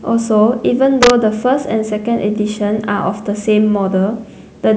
also even though the first and second edition are of the same model the